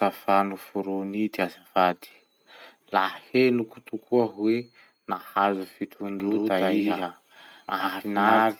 noforony ity azafady: 'La henoko tokoa hoe nahazo fisondrota iha. Mahafinaritsy